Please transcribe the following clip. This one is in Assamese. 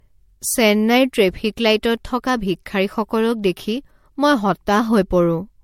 চেন্নাইৰ ট্ৰেফিক লাইটত থকা ভিক্ষাৰীসকলক দেখি মই হতাশ হৈ পৰোঁ।